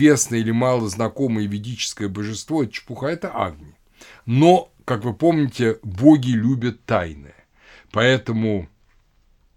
неизвестное или мало знакомое ведическое божество, это чепуха, это Агни. Но, как вы помните, боги любят тайное Поэтому